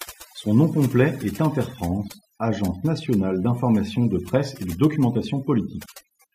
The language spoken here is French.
Son nom complet est Inter-France, agence nationale d'informations de presse et de documentation politique.